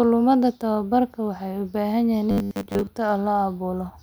Kulamada tababarku waxay u baahan yihiin in si joogto ah loo abaabulo.